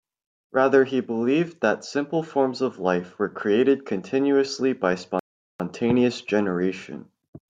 Rather he believed that simple forms of life were created continuously by spontaneous generation.